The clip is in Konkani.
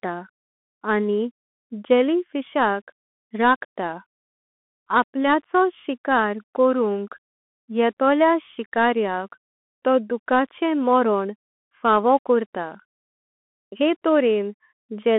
आनी। जेलीफिशाक राखता आपल्या शिकार करूं‌क। येतोल्या शिकारेक तो दुखाचें मोरॉंण फावो करता। हे तोरणजेलीफिश